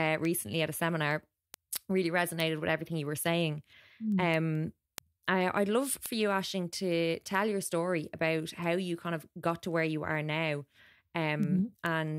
uh, recently at a seminar, really resonated with everything you were saying. Mm. Um, I I'd love for you, Ashling, to tell your story about how you kind of got to where you are now, um, mm-hmm. and